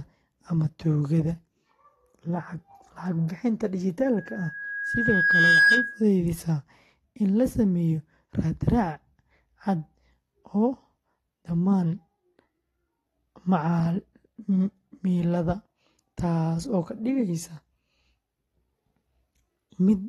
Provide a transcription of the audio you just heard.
ama tuugada. Lacag bixinta dijitaalka ah sidoo kale waxay fududaysaa in la sameeyo raad-raac cad oo dhammaan macaamilada, taasoo ka dhigaysa mid